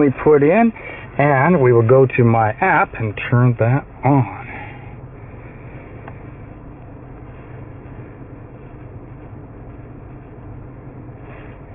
put in. And we will go to my app and turn that on.